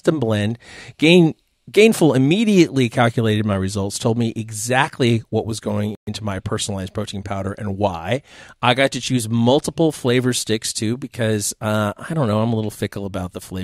blend. Gain Gainful immediately calculated my results, told me exactly what was going into my personalized protein powder and why. I got to choose multiple flavor sticks too, because uh, I don't know, I'm a little fickle about the flavor